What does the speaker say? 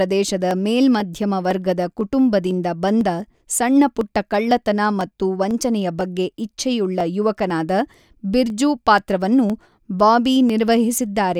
ಪ್ರದೇಶದ ಮೇಲ್ಮಧ್ಯಮ ವರ್ಗದ ಕುಟುಂಬದಿಂದ ಬಂದ ಸಣ್ಣ-ಪುಟ್ಟ ಕಳ್ಳತನ ಮತ್ತು ವಂಚನೆಯ ಬಗ್ಗೆ ಇಚ್ಛೆಯುಳ್ಳ ಯುವಕನಾದ ಬಿರ್ಜು ಪಾತ್ರವನ್ನು ಬಾಬಿ ನಿರ್ವಹಿಸಿದ್ದಾರೆ.